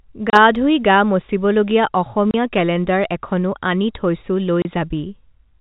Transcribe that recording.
গা ধুই গা মচিব লগীয়া অসমীয়া কেলেণ্ডাৰ এখনো আনি থৈছোঁ লৈ যাবি